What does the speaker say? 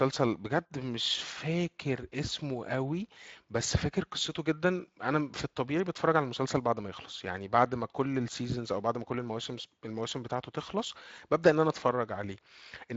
مسلسل بجد مش فاكر اسمه قوي بس فاكر قصته جدا انا في الطبيعي بتفرج على المسلسل بعد ما يخلص يعني بعد ما كل السيزونز او بعد ما كل المواسم المواسم بتاعته تخلص ببدأ ان انا اتفرج عليه